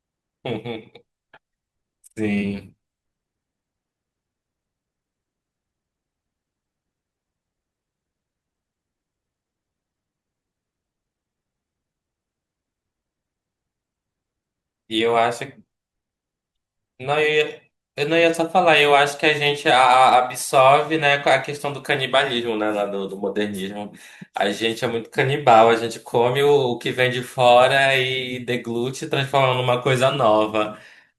sim. E eu acho Não, eu ia, eu não ia só falar, eu acho que a gente a- a- absorve, né, a questão do canibalismo, né, lá do, do modernismo. A gente é muito canibal, a gente come o, o que vem de fora e deglute, transformando numa coisa nova.